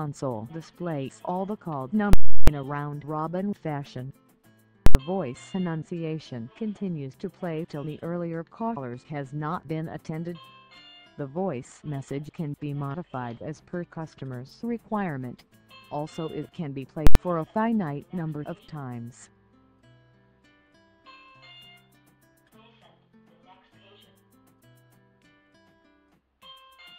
console displays all the called numbers in a round-robin fashion. voice annunciation continues to play till the earlier callers has not been attended. The voice message can be modified as per customer's requirement. Also it can be played for a finite number of times.